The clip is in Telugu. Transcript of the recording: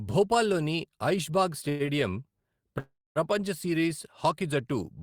భోపాల్లోని ఐష్బాగ్ స్టేడియం ప్రపంచ సిరీస్ హాకీ జట్టు